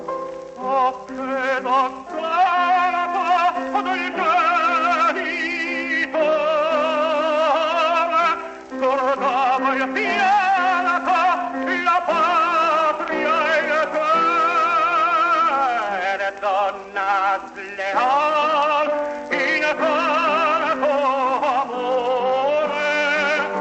il cuore